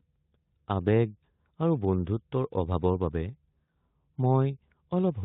পৰিৱেশত আৱেগ আৰু বন্ধুত্বৰ অভাৱৰ বাবে মই অলপ